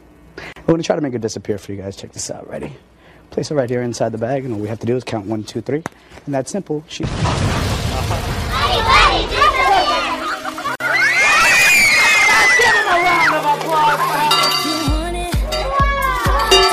I'm going to try to make it disappear for you guys. Check this out. Ready? Place it right here inside the bag, and all we have to do is count one, two, three. And that's simple. She...